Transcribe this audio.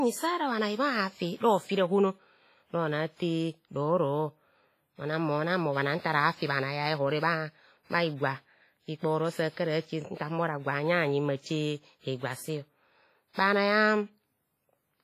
sara bhanai bhafi rofi rahon. rona ate roro onan mona mmo bhana ntara fi bhanai a’ehere bha higwa igbore sa kara che nta humor ragwa anyayi mmache higwa si bhanai